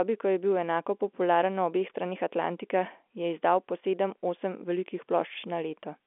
dobi, ko je bil enako popularen na obeh straneh Atlantika, je izdal po sedem, osem velikih plošč na leto.